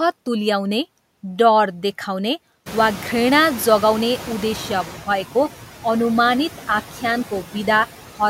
तुल्याउने, डर देखाउने वा घृणा जगाउने उद्देश्य भएको अनुमानित आख्यानको विधा